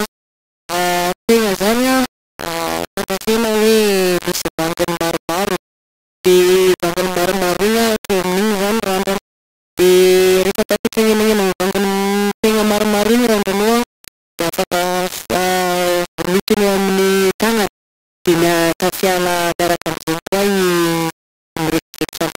paigna zany fatansena hoe misy vanginy maromaro, de vanginy maromaro igny anh atao amin'igny zany randrana, de rehefa tafiditra agnelagnelan'ny vangin- paigna maromaro igny randranao anh de afaka s- rohitinao amin'ny tagnana de mia- tafiala miaraka am'zainy koa i i miraikidraikitra